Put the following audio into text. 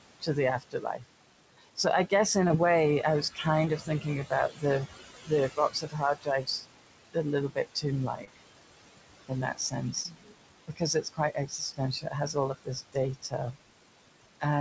to the afterlife. So I guess in a way, I was kind of thinking about the the box of hard drives a little bit tomb like, in that sense, mm-hmm. because it's quite existential. It has all of this data,